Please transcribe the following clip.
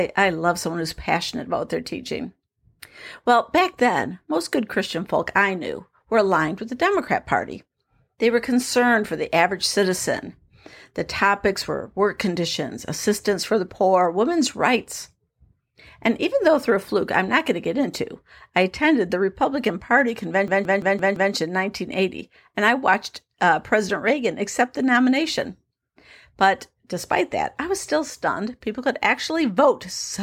I love someone who's passionate about their teaching. Well, back then, most good Christian folk I knew were aligned with the Democrat Party. They were concerned for the average citizen. The topics were work conditions, assistance for the poor, women's rights, and even though through a fluke I'm not going to get into, I attended the Republican Party convention in 1980 and I watched uh, President Reagan accept the nomination. But despite that, I was still stunned people could actually vote such